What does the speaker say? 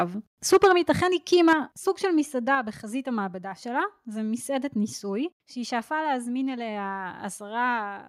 סופרמיט אכן הקימה סוג של מסעדה בחזית המעבדה שלה, זה מסעדת ניסוי, שהיא שאפה להזמין אליה עשרה